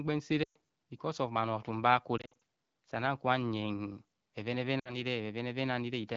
nsere bkosof bhanotum babha kure san hurra yen bhevenevene anire bhevenevene amire hitam